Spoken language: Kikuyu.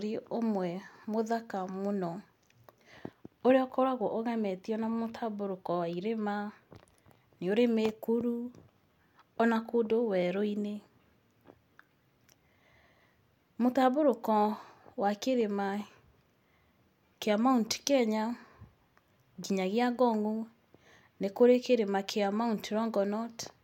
ũmwe mũthaka mũno ũrĩa ũkoragwo ũgemetio na mũtambũrĩko wa irĩma, nĩ ũrĩ mĩkuru, ona kũndũ werũ-inĩ. Mũtambũrũko wa kĩrĩma kĩa Mount Kenya nginyagia Ngong nĩ kũrĩ kĩrĩma kĩa Mount Longonot,